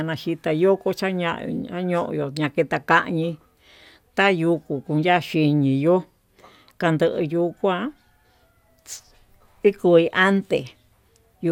ñachita koyo xa'a ñaña ñoyo'o naketa kanii tayukuu kunya'a xhini ño'o kandoyu kuán, tiko antes